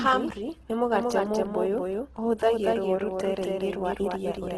Mahamri, nĩ mũgate mũbũyũ, ũhũthagĩrũo rũtere-inĩ rwa iria